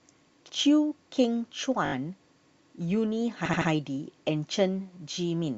Chew Kheng Chuan Yuni Hadi and Chen Zhiming